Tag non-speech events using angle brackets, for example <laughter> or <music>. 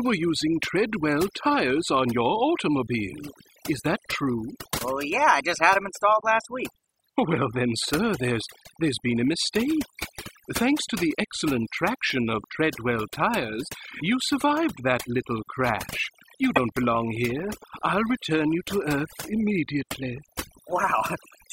were using Treadwell tires on your automobile. Is that true? Well, yeah, I just had them installed last week. Well then, sir, there's there's been a mistake. Thanks to the excellent traction of Treadwell tires, you survived that little crash. You don't belong here. I'll return you to Earth immediately. Wow, <laughs>